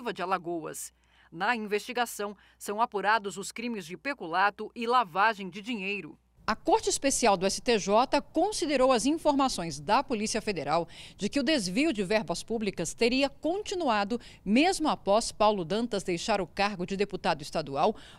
de Alagoas. Na investigação, são apurados os crimes de peculato e lavagem de dinheiro. A Corte Especial do STJ considerou as informações da Polícia Federal de que o desvio de verbas públicas teria continuado mesmo após Paulo Dantas deixar o cargo de deputado estadual